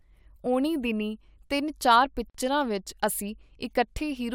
ਓਹਨੀਂ ਦਿਨੀਂ ਤਿੰਨ-ਚਾਰ ਪਿਕਚਰਾਂ ਵਿਚ ਅਸੀਂ ਇਕੱਠੇ ਹੀਰੋ